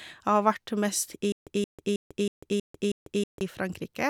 Jeg har vært mest i Frankrike.